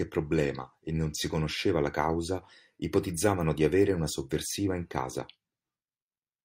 problema e non si conosceva la causa, ipotizzavano di avere una sovversiva in casa.